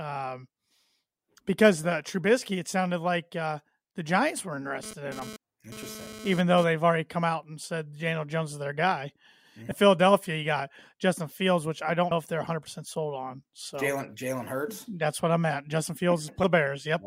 um, because the Trubisky, it sounded like uh, the Giants were interested in him. Interesting. Even though they've already come out and said Daniel Jones is their guy. Mm-hmm. And Philadelphia, you got Justin Fields, which I don't know if they're 100% sold on. So Jalen Jalen Hurts. That's what I'm at. Justin Fields plays the Bears. Yep.